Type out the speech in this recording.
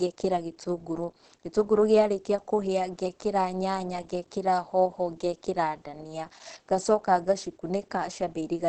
ngekĩra gĩtũngũrũ, gĩtũngũrũ kĩarĩkia kũhĩa, ngekĩra nyanya, ngekĩra hoho, ngekĩra ndania, ngacoka ngacikunĩka ciabe